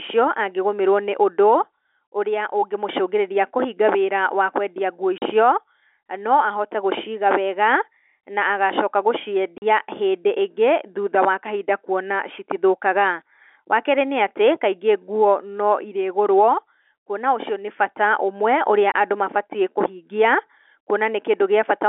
icio angĩgũmĩrwo nĩ ũndũ ũrĩa ũngĩmũcũngĩrĩria kũhinge wĩra wa kwendia nguo icio no ahote gũciga wega na agacoka gũciendia hĩndĩ ĩngĩ thutha wa kahinda kuona citithũkaga. Wa keerĩ nĩ atĩ, kaingĩ nguo no irĩgũrwo kuona ũcio nĩ bata ũmwe ũrĩa andũ mabatie kuhingia, kuona nĩ kĩndũ gĩa bata